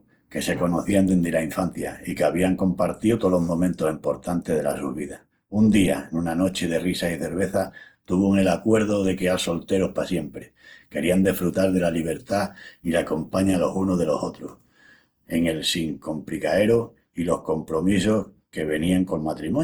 que se conocían dendi la infancia, i qu'avían compartíu tolos momentus emportantis delas sus vidas. Un día, en una nochi de risas i cervezas, tuvun el acuerdu de queal solterus pa siempri. Querían desfrutal dela libertá i la compaña los unus de los otrus, en... el... sin compricaeru i los compromissus que venían col matrimoñu.